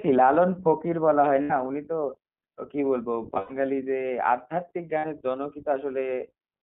কি লালন ফকির বলা হয় উনি তো ও কি বলবো বাঙালি যে আধ্যাত্মিক গানের জনকই তো আসলে